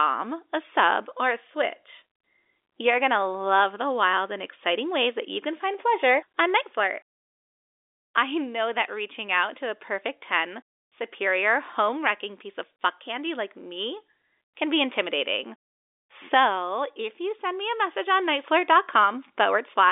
Dom, a sub, or a switch, you're gonna love the wild and exciting ways that you can find pleasure on NiteFlirt. I know that reaching out to a perfect 10 superior, home wrecking piece of fuck candy like me can be intimidating. So if you send me a message on niteflirt.com forward slash